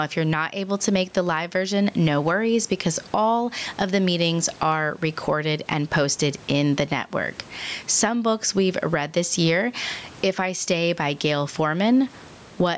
if you're not able to make the live version, no worries because all of the meetings are recorded and posted in the network. Some books we've read this year if I Stay by Gayle Forman, What